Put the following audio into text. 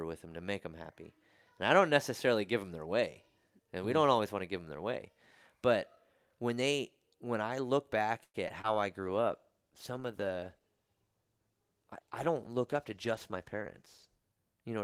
with them to make them happy, and I don't necessarily give them their way, and we hmm. don't always want to give them their way, but when they when I look back at how I grew up, some of the I, I don't look up to just my parents. You know